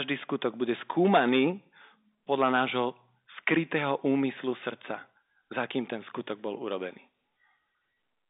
skutok bude skúmaný podľa nášho skrytého úmyslu srdca, za kým ten skutok bol urobený.